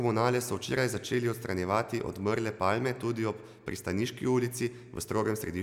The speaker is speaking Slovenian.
komunale so včeraj začeli odstranjevati odmrle palme tudi ob Pristaniški ulici v strogem središču